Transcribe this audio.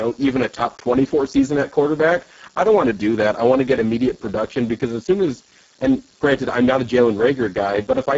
know, even a top 24 season at quarterback. I don't want to do that. I want to get immediate production because as soon as, and granted, I'm not a Jalen Reagor guy, but if I